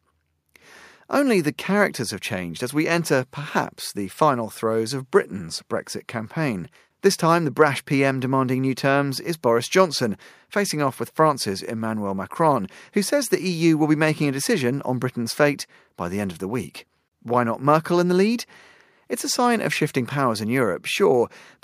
Only the characters have changed as we enter, perhaps, the final throes of Britain's Brexit campaign, this time, the brash PM demanding new terms is Boris Johnson, facing off with France's Emmanuel Macron, who says the EU will be making a decision on Britain's fate by the end of the week. Why not Merkel in the lead? It's a sign of shifting powers in Europe, sure,